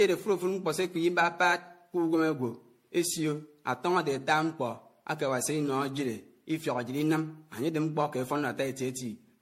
áfùròfùd mkpó sékímí bábá k’ùwèm ágwò ésiò. Átóñ ádé áttá mkpó áké Áwásì ínóhò jíré ítíék ásíd ínám áyédé mkpó áké fónó átá étìétì,